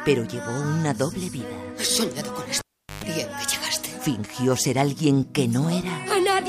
Pero llevó una doble vida. He soñado con esto día en que llegaste. Fingió ser alguien que no era. A nadie